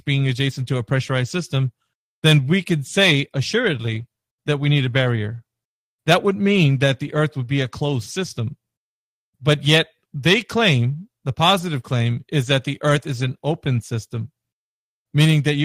being adjacent to a pressurized system, then we could say assuredly that we need a barrier. That would mean that the Earth would be a closed system. But yet they claim, the positive claim is that the Earth is an open system, meaning that you